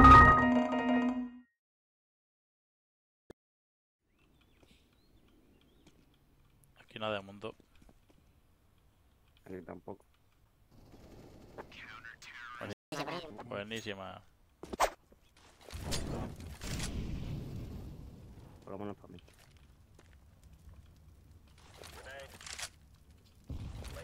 nada de mundo. Aquí tampoco. Buenísima, buenísima. Por lo menos para mí.